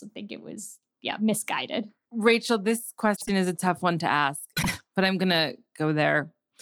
think it was yeah, misguided. Rachel, this question is a tough one to ask, but I'm going to go there